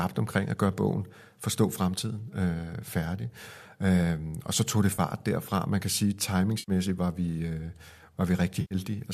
skabt omkring at gøre bogen Forstå Fremtiden øh, færdig. Øh, og så tog det fart derfra. Man kan sige, timingsmæssigt var vi, øh, var vi rigtig heldige. Altså